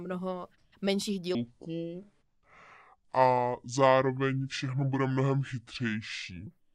mnoho menších dílků, a zároveň všechno bude mnohem chytřejší.